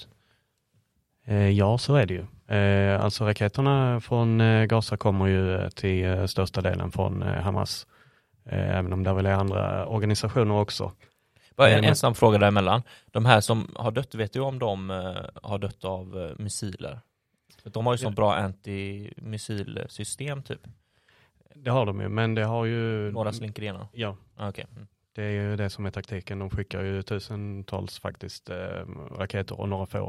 Eh, ja, så är det ju. Eh, alltså raketerna från eh, Gaza kommer ju till största delen från Hamas, även om det väl är andra organisationer också. Bara en, en fråga däremellan. De här som har dött, vet du om de har dött av missiler? De har ju så bra antimissilsystem typ. Det har de ju, men det har ju... Några slinker igenom? Ja. Ah, okay. Mm. Det är ju det som är taktiken. De skickar ju tusentals faktiskt eh, raketer och några få